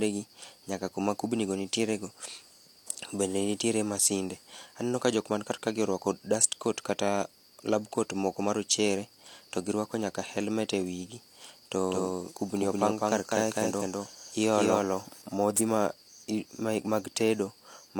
gi, nyaka kuma kubni go nitiere go bende nitiere masinde. Aneno ka jok man kar ka gi orwako dust coat kata lab coat moko marochere, to girwako nyaka helmet e wigi. To kubni opang kar kae kendo iolo modhi ma mai mag tedo